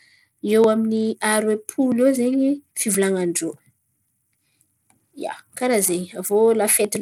iô amin'ny roa-polo iô zen̈y fivolan̈an-drô. Ia, karà zen̈y. Aviô lafetin-drô